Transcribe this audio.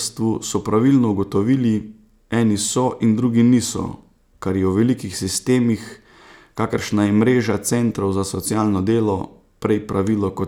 so pravilno ugotovili, eni so in drugi niso, kar je v velikih sistemih, kakršna je mreža centrov za socialno delo, prej pravilo